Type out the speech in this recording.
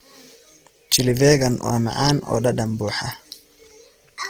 Chili vegan waa macaan oo dhadhan buuxa.